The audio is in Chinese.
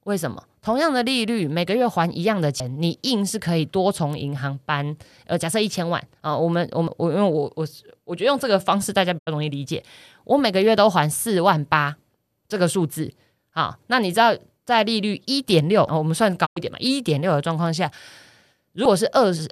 为什么？同样的利率，每个月还一样的钱，你硬是可以多从银行搬。呃，假设一千万啊，我们我们我因为我我我觉得用这个方式大家比容易理解。我每个月都还四万八这个数字，好，那你知道在利率一点六哦，我们算高一点嘛，一点六的状况下，如果是二十